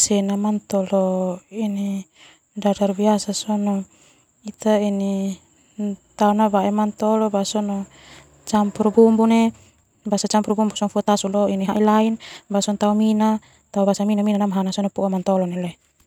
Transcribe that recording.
dadar biasa campur bumbu fua tasu tao mina fo mina namahana sona poa manutolo.